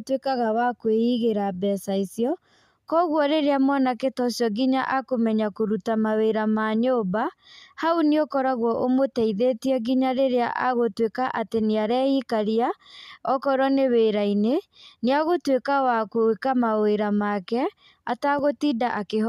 nĩũtwĩkaga wa kwĩigĩra mbeca icio, koguo rĩría mwanake ta ũcio nginya akũmenya kũruta mawĩra ma nyũmba, hau nĩũkoragwo ũmũteithĩtie nginya rĩrĩa agũtwĩka atĩ nĩareikaria, okorwo nĩ wĩra-inĩ, nĩagũtwĩka wa kwĩka mawĩra make atagũtinda akĩhoya